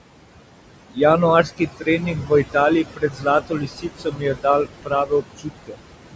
Januarski trening v Italiji pred Zlato lisico mi je dal prave občutke.